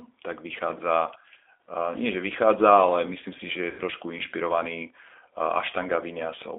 tak vychádza, eh, nie že vychádza, ale myslím si, že trošku inšpirovaný aštanga vinyasov.